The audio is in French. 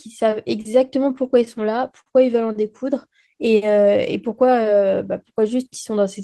qui savent exactement pourquoi ils sont là, pourquoi ils veulent en découdre et, euh, et pourquoi, euh, bah, pourquoi juste ils sont dans ces